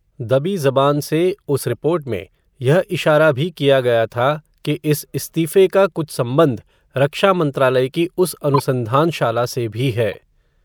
दबी ज़बान से, उस रिपोर्ट में, यह इशारा भी किया गया था, कि इस इस्तीफ़े का कुछ सम्बन्ध, रक्षा मन्त्रालय की उस अनुसन्धान शाला से भी है